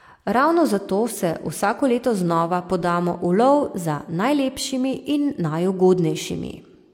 Ravno zato se vsako leto znova podamo v lov za najlepšimi in najugodnejšimi.